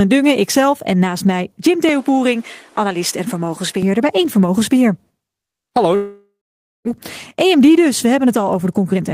den Dungen, ikzelf en naast mij Jim Theo Poering, analist en vermogensbeheerder bij Eén Vermogensbeheer. Hallo AMD e dus, we hebben het al over de concurrent